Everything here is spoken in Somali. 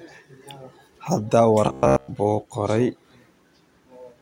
Hadda warqad buu qoray.